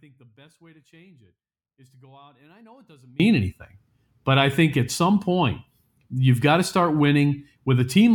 think the best way to change it is to go out. And I know it doesn't mean anything, but I think at some point you've got to start winning with a team